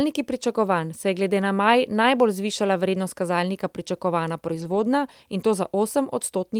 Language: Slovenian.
pričakovanj se je glede na maj najbolj zvišala vrednost kazalnika pričakovana proizvodnja, in to za osem odstotnih